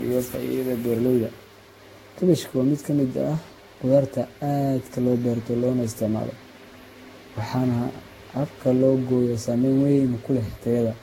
kordhiyo faa’iidada beeraleyda. Kaabashka waa mid ka mid ah qudaarta aadka loo beerto loona isticmaalo, waxaana habka loo gooyo saameyn weyn ku leh tayada,